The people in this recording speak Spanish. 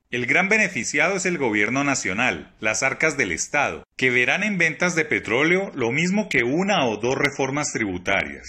El gran beneficiado es el gobierno nacional, las arcas del Estado, que verán en ventas de petróleo lo mismo que una o dos reformas tributarias.